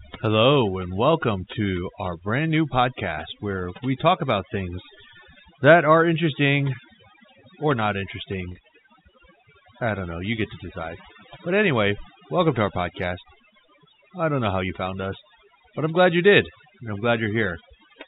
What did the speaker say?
Hello, and welcome to our brand new podcast where we talk about things that are interesting or not interesting. I don't know, you get to decide. But anyway, welcome to our podcast. I don't know how you found us, but I'm glad you did, and I'm glad you're here.